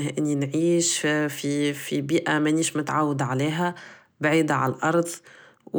اني نعيش في بيئة منيش متعودة عليها بعيدة عل ارض